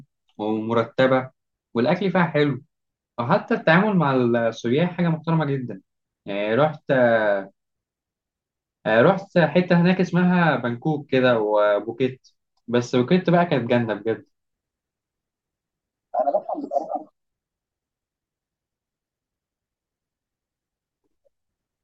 ومرتبة والأكل فيها حلو وحتى التعامل مع السياح حاجة محترمة جدا يعني رحت آه، رحت حتة هناك اسمها بانكوك كده وبوكيت بس بوكيت بقى كانت جنة بجد